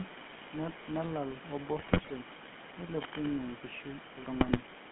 nelal obo osesen peilepunje enkishui oltungani